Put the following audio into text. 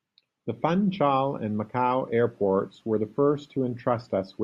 The Funchal and Macau airports were the first to entrust us